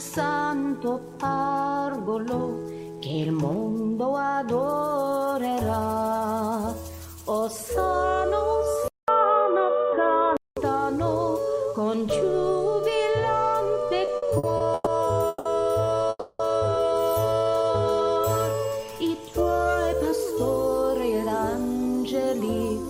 santo argolo che il mondo adorerà. Osana, Osana, cantano con